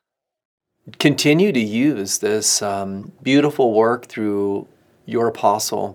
continued to use this um, beautiful work through your apostle,